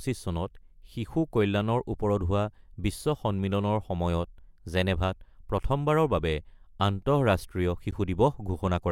চনত শিশু কল্যাণৰ ওপৰত হোৱা বিশ্ব সন্মিলনৰ সময়ত জেনেভাত প্ৰথমবাৰৰ বাবে আন্তঃৰাষ্ট্ৰীয় শিশু দিৱস ঘোষণা